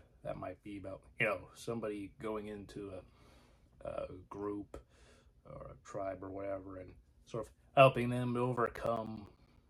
That might be about, you know, somebody going into a, a group or a tribe or whatever and sort of helping them overcome,